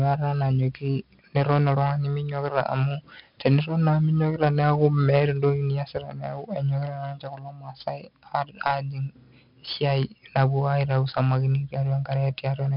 enyuata nanyoki niton oltung'ani minyokita amu teniton naa minyokita neeku meeta entoki niasita. Neeku enyokita naanche kulo maasai ajing esiai napuo aitau samakini tiatua enkare tiatua